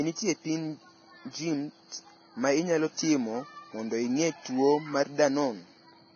nitie pim mag genes ma inyalo timo mondo ing’e tuo mar Danon?